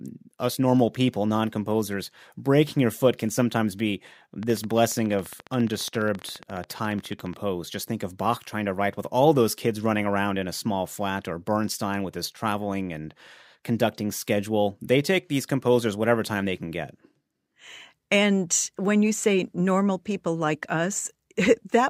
us normal people, non composers, breaking your foot can sometimes be this blessing of undisturbed uh, time to compose. Just think of Bach trying to write with all those kids running around in a small flat, or Bernstein with his traveling and conducting schedule. They take these composers whatever time they can get. And when you say normal people like us, that